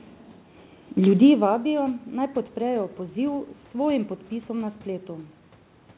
Ljudi vabijo, naj podprejo poziv s svojim podpisom na spletu.